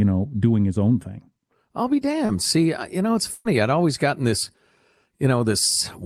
know, doing his own thing. I'll be damned. See, uh, you know, it's funny. I'd always gotten this you know, this